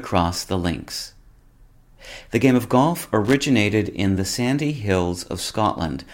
across the links. The game of golf originated in the sandy hills of Scotland,